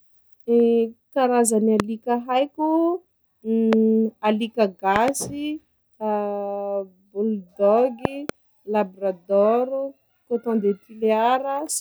Karazagny alika haiko: alika gasy, bull dogy, labrador, coton de Tulear,